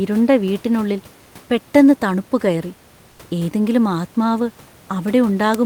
ഇരുണ്ട വീട്ടിനുള്ളിൽ പെട്ടെന്ന് തണുപ്പ് കയറി , ഏതെങ്കിലും ആത്മാവ് അവിടെ